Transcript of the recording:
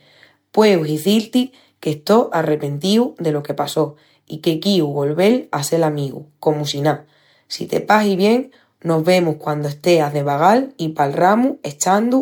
Pueu izil-ti qu'estó arrepentíu delo que passó i que quiu golvel a sel amigus comu si ná. Si te pahi bien mos vemus quandu esteas de vagal i palramus echandu